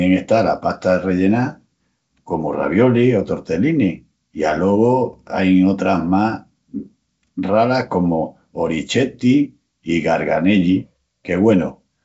está la pasta arrellená comu raviolis o tortellinis, i alogu ain otras más ralas comu orecchiette i garganelli, que, güenu,